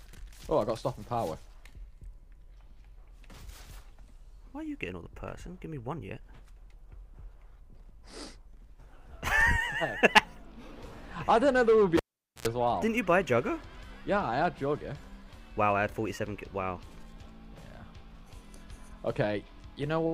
Oh, I got stuff and power. Why are you getting all the person? Give me one yet. I don't know they were as well. Didn't you buy a Jugger? Yeah, I had Jugger. Wow, I had 47. Wow. Yeah. Okay, you know